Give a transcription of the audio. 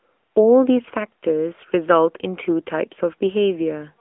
all these factors result in two types of behaviour